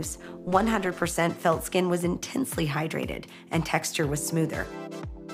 100% felt skin was intensely hydrated and texture was smoother.